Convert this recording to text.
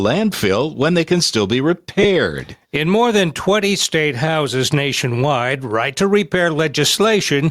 landfill when they can still be repaired. In more than 20 state houses nationwide, right to repair legislation